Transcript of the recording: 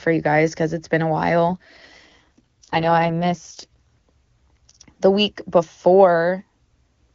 for you guys because it's been a while. I know I missed the week before